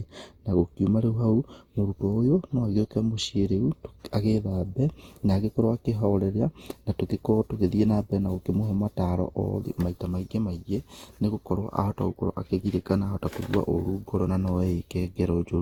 Na gũkiuma rĩu hau, mũrutwo ũyũ no agĩũke mũcie rĩu agĩthambe na agĩkorwo akĩhorera na tũgĩkorwo tũgĩthiĩ na mbere na kũmũhe mataro oro maita maingĩ maingĩ nĩ gũkorwo ahota gĩkoragwo akĩgirĩka na ahota kũigwa ũru ngoro na no eĩke ngero njũru.